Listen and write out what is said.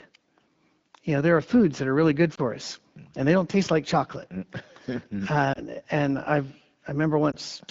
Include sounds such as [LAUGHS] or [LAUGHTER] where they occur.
You know, there are foods that are really good for us, and they don't taste like chocolate. Mm. [LAUGHS] uh, and I've, I remember once